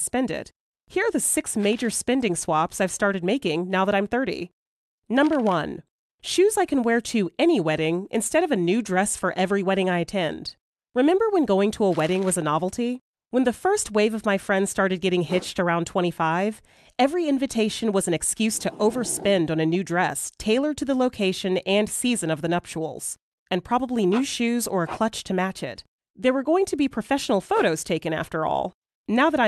spend it. Here are the six major spending swaps I've started making now that I'm 30. Number one, shoes I can wear to any wedding instead of a new dress for every wedding I attend. Remember when going to a wedding was a novelty? When the first wave of my friends started getting hitched around 25, every invitation was an excuse to overspend on a new dress tailored to the location and season of the nuptials, and probably new shoes or a clutch to match it. There were going to be professional photos taken after all. Now that